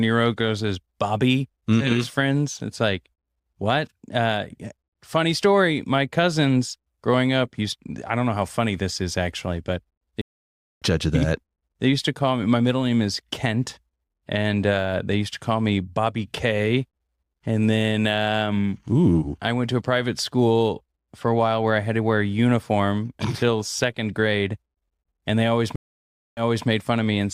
Niro goes as Bobby mm-hmm. to his friends? It's like, what? Uh funny story, my cousins growing up used I don't know how funny this is actually, but judge of that. They used to call me, my middle name is Kent, and uh, they used to call me Bobby K. And then um, Ooh. I went to a private school for a while where I had to wear a uniform until second grade and they always made fun of me and